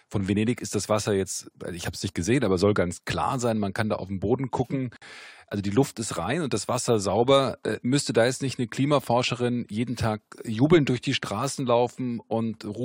von Venedig ist das Wasser jetzt, also ich habe es nicht gesehen, aber soll ganz klar sein. Man kann da auf den Boden gucken. Also die Luft ist rein und das Wasser sauber. Äh, müsste da jetzt nicht eine Klimaforscherin jeden Tag jubelnd durch die Straßen laufen und